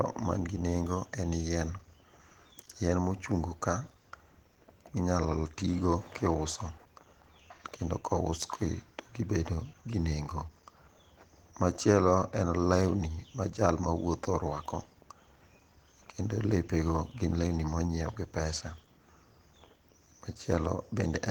mangi nengo en yien. Yien mochungo ka inyalo tigo kiuso, kendo kous be gibedo gi nengo. Machielo en lewni ma jal ma wuotho orwako. Kendo lepego gin lewni monyiew gi pesa. Machielo bende